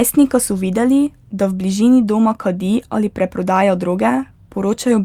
Najstnika so videli, da v bližini doma kadi ali preprodaja droge, poročajo